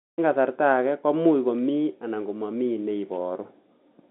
Eng' kasarta ag'e ko much ko mii anan komamii ne ibaru